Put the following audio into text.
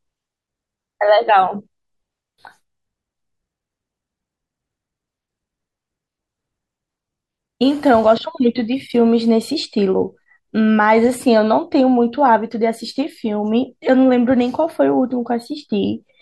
é legal. Então, eu gosto muito de filmes nesse estilo. Mas, assim, eu não tenho muito hábito de assistir filme. Eu não lembro nem qual foi o último que eu assisti.